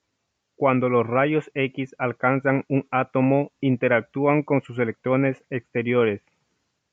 Cuando los rayos X alcanzan un átomo interactúan con sus electrones exteriores.